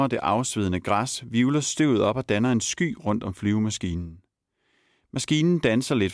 det afsvedende græs, vivler støvet op og danner en sky rundt om flyvemaskinen. Maskinen danser lidt